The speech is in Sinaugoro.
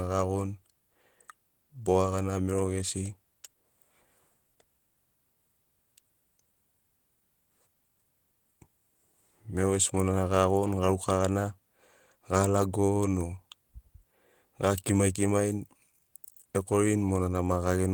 gaiagoni boga gana mero gesi, mero gesi monana gaiagoni garuka gana galagoni o gakimaikimaini ekorini monanan ma